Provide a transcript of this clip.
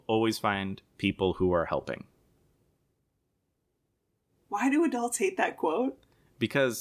always find people who are helping. Why do adults hate that quote? Because